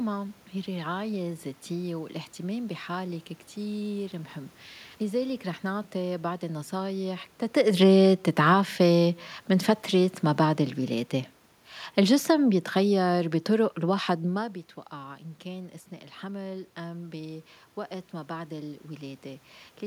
إنما الرعاية الذاتية والاهتمام بحالك كتير مهم لذلك رح نعطي بعض النصايح تتقدري تتعافي من فترة ما بعد الولادة الجسم بيتغير بطرق الواحد ما بيتوقعها إن كان أثناء الحمل أم بوقت ما بعد الولادة